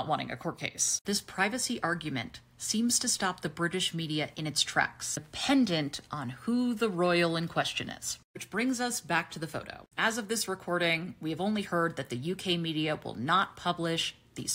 wanting a court case? This privacy argument seems to stop the British media in its tracks, dependent on who the royal in question is. Which brings us back to the photo. As of this recording, we have only heard that the UK media will not publish these